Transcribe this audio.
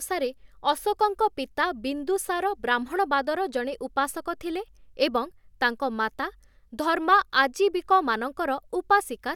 ଅନୁସାରେ, ଅଶୋକଙ୍କ ପିତା ବିନ୍ଦୁସାର ବ୍ରାହ୍ମଣବାଦର ଜଣେ ଉପାସକ ଥିଲେ ଏବଂ ତାଙ୍କ ମାତା ଧର୍ମା ଆଜୀବିକମାନଙ୍କର ଉପାସିକା